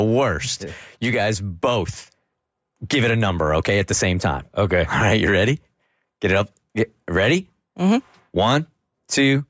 worst. You guys both give it a number, okay, at the same time. Okay. All right, you ready? Get it up. Get, ready? Mm-hmm. One, two,